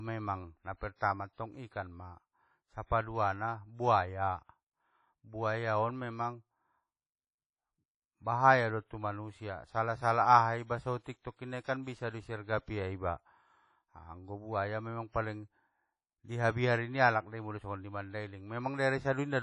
memang napertama tong ikan ma, sapaduana buaya, buayaon memang, bahaya do tu manusia, sala sala aha iba sotik tokkinnai kan bisa do isergapna iba, anggo buaya memang paling, dihabiari nialak dei mula songon di mandailing memang i daerah i sadun inda